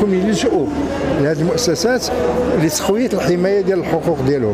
يلجؤوا لهذه المؤسسات لتقويه الحمايه ديال الحقوق ديالهم